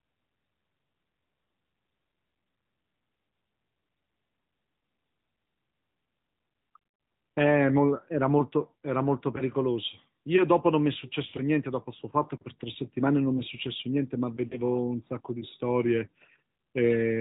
Eh, mol- era molto, era molto pericoloso. Io dopo non mi è successo niente, dopo sto fatto per tre settimane non mi è successo niente, ma vedevo un sacco di storie